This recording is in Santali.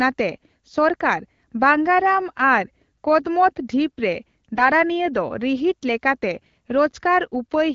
ᱚᱱᱟᱛᱮ ᱥᱚᱨᱠᱟᱨ ᱵᱟᱝᱜᱟᱨᱟᱢ ᱟᱨ ᱠᱚᱫᱢᱚᱛ ᱰᱷᱤᱯ ᱨᱮ ᱫᱟᱲᱟᱱᱤᱭᱟᱹ ᱫᱚ ᱨᱤᱦᱤᱴ ᱞᱮᱠᱟᱛᱮ ᱨᱳᱪᱠᱟᱨ ᱩᱯᱟᱹᱭ